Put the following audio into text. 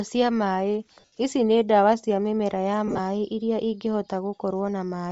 cia maĩ: ici nĩ ndawa cia mĩmera ya maĩ iria ingĩhota gũkorwo na maĩ